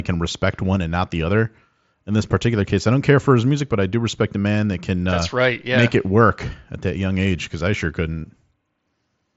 can respect one and not the other. In this particular case, I don't care for his music, but I do respect a man that can. Uh, That's right. Yeah. Make it work at that young age because I sure couldn't.